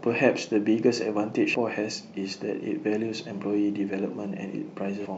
perhaps the biggest advantage Singapore has is that IT values employee development and IT prizes performance